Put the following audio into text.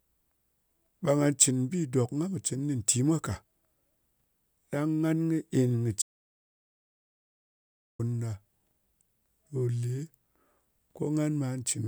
ɓe nga cɨn bi dòk nga pò cɨn kɨnɨ nti mwa ka. Ɗang ngan kɨ en kɨ kùn ɗa ɗo lē, ko ngan ɓà cɨn